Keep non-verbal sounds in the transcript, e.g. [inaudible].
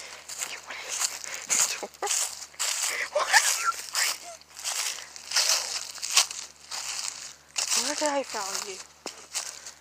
[laughs] Why are you fighting? Where did I find you?